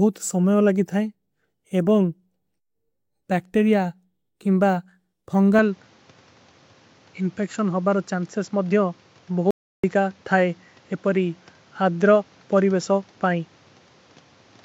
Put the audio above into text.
ବହୁତ ସମଯୋଂ ଲାଗୀ ଥାଈ ଏବଂଗ ବୈକ୍ଟେରିଯା। କିଂବା ଫଂଗଲ ଇଂପେକ୍ଷନ ହୋବାର ଚାଂସେସ। ମଦ୍ଯୋଂ ବହୁତ ଅଧିକା ଥାଈ ଏପରୀ ହାଦ୍ରା ପରିଵେଶୋଂ ପାଈ।